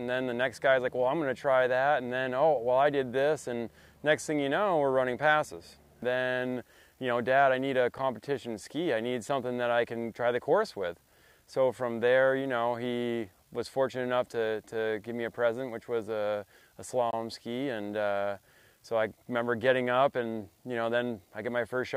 And then the next guy's like, well, I'm going to try that. And then, oh, well, I did this. And next thing you know, we're running passes. Then, you know, dad, I need a competition ski. I need something that I can try the course with. So from there, you know, he was fortunate enough to, to give me a present, which was a, a slalom ski. And uh, so I remember getting up and, you know, then I get my first